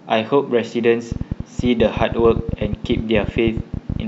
I hope residents see the hard work and keep their faith in